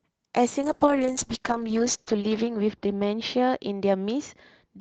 as Singaporeans become used to living with dementia in their midst